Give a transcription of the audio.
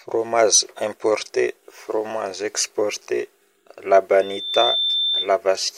fromage importe, fromage exporte, labanita, lazavaskiri